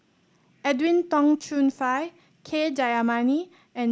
Edwin Tong Chun Fai K Jayamani and